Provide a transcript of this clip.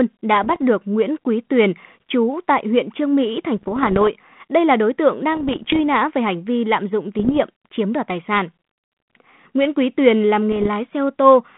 đã bắt được Nguyễn Quý Tuyền, trú tại huyện Trương Mỹ, thành phố Hà Nội. Đây là đối tượng đang bị truy nã về hành vi lạm dụng tín nhiệm, chiếm đoạt tài sản. Nguyễn Quý Tuyền làm nghề lái xe ô tô,